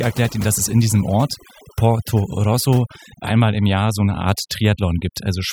erklärt ihnen, dass es in diesem Ort Porto Rosso einmal im Jahr so eine Art Triathlon gibt. Also